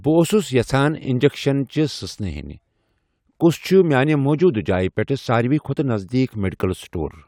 بہٕ اوسُس یژھان اِنٛجیٚکشَن چہِ سٕژنہٕ ہٮ۪ن، کُس چھُ میانہِ موٗجوٗدٕ جایہِ پٮ۪ٹھ ساروِی کھۄتہٕ نزدیٖک میڈیکل سٹور؟